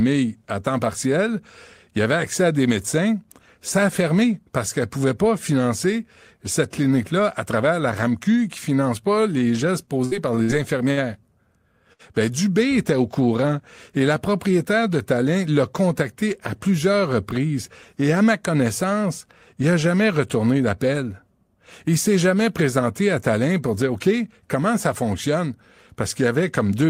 famille à temps partiel il avait accès à des médecins. Ça a fermé parce qu'elle pouvait pas financer cette clinique-là à travers la RAMQ qui finance pas les gestes posés par les infirmières. Ben, Dubé était au courant et la propriétaire de Talin l'a contacté à plusieurs reprises et à ma connaissance, il n'a jamais retourné l'appel. Il s'est jamais présenté à Talin pour dire OK, comment ça fonctionne parce qu'il y avait comme